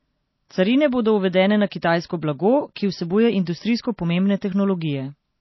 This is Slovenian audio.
Carine bodo uvedene na kitajsko blago, ki vsebuje industrijsko pomembne tehnologije.